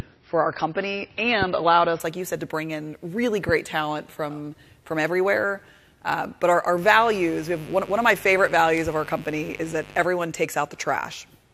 for our company, and allowed us, like you said, to bring in really great talent from from everywhere. Uh, but our, our values, we have one, one of my favorite values of our company is that everyone takes out the trash.